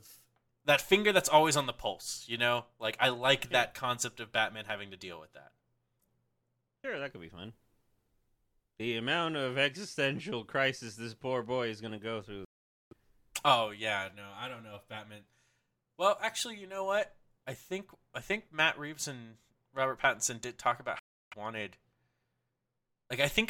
that finger that's always on the pulse, you know? Like I like yeah. that concept of Batman having to deal with that. Sure, that could be fun. The amount of existential crisis this poor boy is going to go through Oh yeah, no. I don't know if Batman Well, actually, you know what? I think I think Matt Reeves and Robert Pattinson did talk about wanted like I think